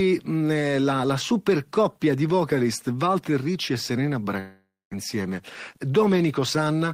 mh, eh, la, la super coppia di vocalist Walter Ricci e Serena Brancale insieme, Domenico Sanna,